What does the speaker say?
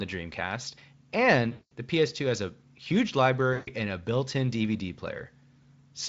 the Dreamcast, and the PS2 has a huge library and a built-in DVD player.